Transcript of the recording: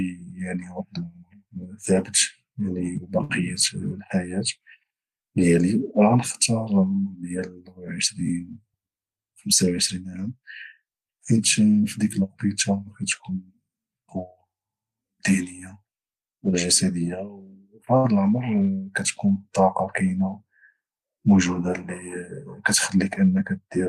يعني واحد العمر ثابت يعني لبقية الحياة ديالي غنختار العمر ديال 24 اولى 25 عام حيت فديك الوقيتة كتكون القوة الذهنية والجسدية وفهاد العمر كتكون الطاقة كاينة موجودة اللي كتخليك انك دير